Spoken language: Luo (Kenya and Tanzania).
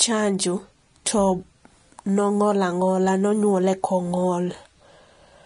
chanjo to ne ong'ol ang'ola ne onyuole ka ong'ol.